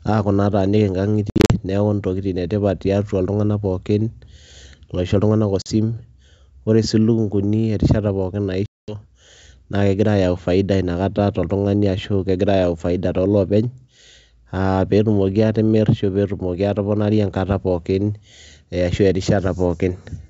aaku naataaniki nkang'itie, neeku ntokitin e tipat tiatua iltung'anak pookin loisho iltung'anak osim. Ore sii lukung'uni erishata pookin naisho naake egira ayau faida inakata toltung'ani ashu kegira ayau faida too loopeny aa peetumoki aatimir ashu peetumoki aatoponari enkata pookin ashu erishata pookin.